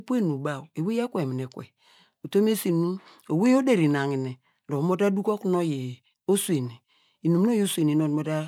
pu enu baw ewey ekwe mu nu ekwe utom esi nu owei yor oderi nagne dor mo ta duko okunu oyi osuene, inum nu oyi osuene nu mo ta